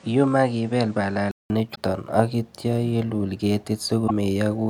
Iyum ak ibel balalenichuton ak ityo ilul ketit sikomeyo